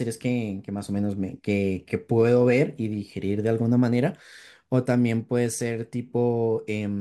series que, que más o menos me, que, que puedo ver y digerir de alguna manera. O también puede ser tipo